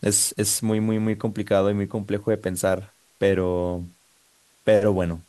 es, es muy, muy, muy complicado y muy complejo de pensar, pero, pero bueno,